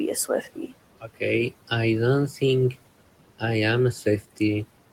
be a Swifty. Okay, I don't think I am a Swifty